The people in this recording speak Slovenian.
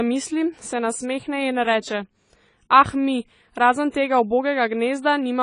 zamisli, se nasmehne in reče: ''Ah, mi, razen tega ubogega gnezda,